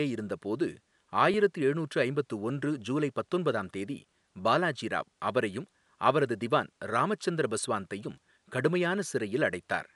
இருந்தபோது, ஆயிரத்து எழுநூற்று ஐம்பத்து ஒன்று ஜூலை பத்தொன்பதாம் தேதி, பாலாஜி ராவ் அவரையும் அவரது திவான் ராமச்சந்திர பஸ்வாந்தையும் கடுமையான சிறையில் அடைத்தார்.